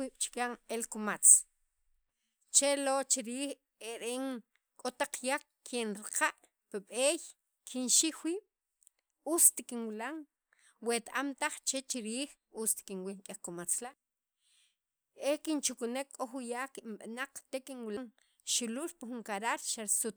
wiib' chikyan el kumatz chelo chirij ere'en k'o taq yaq kinraqa' pi b'eey kinxiij wib' ust kinwilan wet- am taj chech riij usti kinwil naj kumatz la' e kinchukunek k'o juyak ib'anaq te kinwilan xilul pi jun karal xisutuj